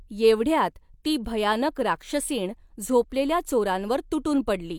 येवढ्यात ती भयानक राक्षसीण झोपलेल्या चोरांवर तुटून पडली.